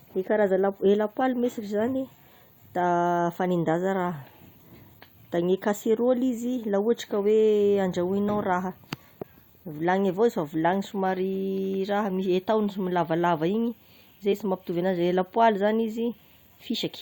E karaza lapoaly, e lapoaly me sh zany da fagnendasa raha, da gne kaseraoly izy, ohatry ka hoe andrahoinao raha, vilagny avao ozy fa vilagny somary raha e tahony somary lavalava igny, zay sy mampitovy anazy e lapoaly zagny izy fisaky;